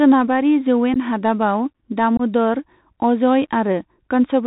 सोनाबारि जौयेन हादाबाव दामदर, अजय आरो कंसबती